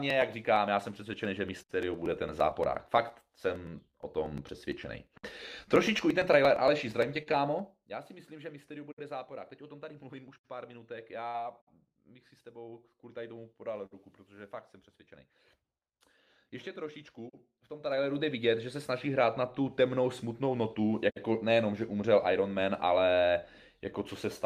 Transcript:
mě, jak říkám, já jsem přesvědčený, že Mysterio bude ten záporák. Fakt jsem o tom přesvědčený. Trošičku i ten trailer, Aleši, zdravím tě, kámo. Já si myslím, že Mysterio bude záporák. Teď o tom tady mluvím už pár minutek. Já bych si s tebou kvůli tady tomu podal ruku, protože fakt jsem přesvědčený. Ještě trošičku, v tom traileru jde vidět, že se snaží hrát na tu temnou, smutnou notu, jako nejenom, že umřel Iron Man, ale jako co se stalo,